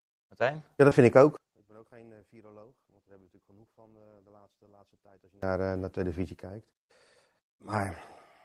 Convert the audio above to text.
Martijn? Ja, dat vind ik ook. Ik ben ook geen eh, viroloog, want daar hebben we natuurlijk genoeg van eh, de, laatste, de laatste tijd als je naar, eh, naar televisie kijkt. Maar